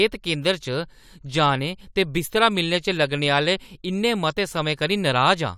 केंदर च जाने ते बिस्तरा मिलने च लग्गने आह्‌ले इन्ने मते समें करी नराज हा।